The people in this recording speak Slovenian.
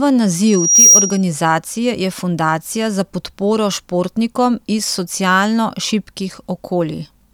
naziv te organizacije je Fundacija za podporo športnikom iz socialno šibkih okolij.